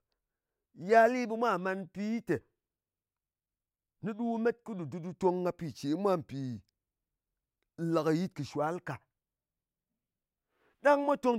Yali ɓe mwa màn pi tè nɨ ɗu met ko ɗu dɨm ɗu tong ka pi ce mwa, mpì lɨ kɨ yit kɨ shwal ka. Ɗang mwa tong